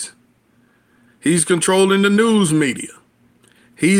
He's controlling the news media. He's